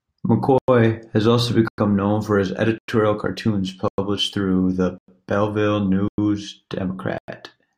McCoy has also become known for his editorial cartoons published through the "Belleville News-Democrat".